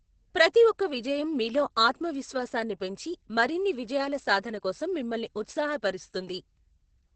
ప్రతి ఒక్క విజయం మీలో ఆత్మవిశ్వాసాన్ని పెంచి మరిన్ని విజయాల సాధన కోసం మిమ్మల్ని ఉత్సాహపరుస్తుంది.